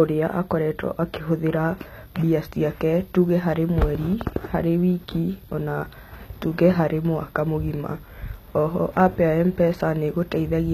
ũrĩa akoretwo akĩhũthĩra mbia ciake tuge harĩ mweri, harĩ wiki ona tuge harĩ mwaka mũgima. Oho apu ya Mpesa nĩĩgũteithagia